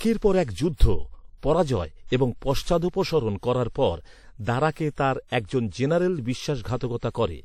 একের পর এক যুদ্ধ, পরাজয় এবং পশ্চাদপসরণ করার পর, দারাকে তার একজন জেনারেল বিশ্বাসঘাতকতা করে,